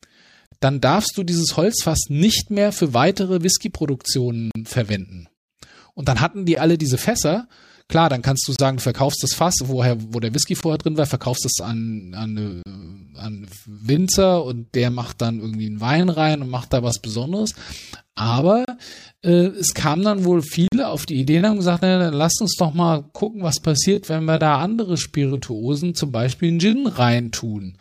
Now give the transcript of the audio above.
dann darfst du dieses Holzfass nicht mehr für weitere Whiskyproduktionen verwenden. Und dann hatten die alle diese Fässer. Klar, dann kannst du sagen, du verkaufst das Fass, woher, wo der Whisky vorher drin war, verkaufst es an, an, an Winzer und der macht dann irgendwie einen Wein rein und macht da was Besonderes. Aber äh, es kamen dann wohl viele auf die Idee und haben gesagt, na, dann lass uns doch mal gucken, was passiert, wenn wir da andere Spirituosen, zum Beispiel einen Gin reintun.